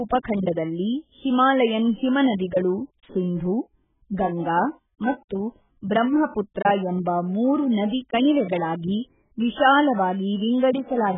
ಉಪಖಂಡದಲ್ಲಿ ಹಿಮಾಲಯನ್ ಹಿಮನದಿಗಳನ್ನು ಸಿಂಧೂ, ಗಂಗಾ ಮತ್ತು ಬ್ರಹ್ಮಪುತ್ರ ಎಂಬ ಮೂರು ನದಿ ಕಣಿವೆಗಳಾಗಿ ವಿಶಾಲವಾಗಿ ವಿಂಗಡಿಸಲಾಗಿದೆ.